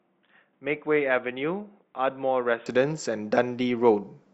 Makeway Avenue Ardmore Residence and Dundee Road